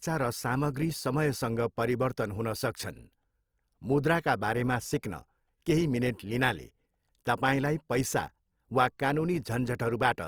र सामग्री समयसँग परिवर्तन हुन सक्छन्, मुद्राका बारेमा सिक्न केही मिनेट लिनाले तपाईँलाई पैसा वा कानुनी झन्झटहरूबाट